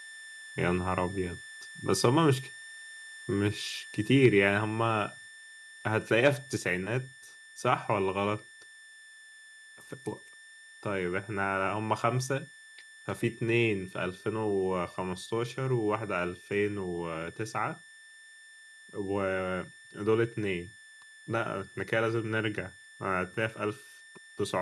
يا نهار أبيض بس هما مش مش كتير يعني هم هتلاقيها في التسعينات صح ولا غلط ف- طيب احنا هم خمسة ففي اتنين في 2015 وواحدة 2009 ودول اتنين لا احنا كده لازم نرجع هتلاقيها في 1900